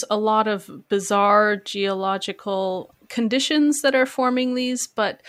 a lot of bizarre geological conditions that are forming these, but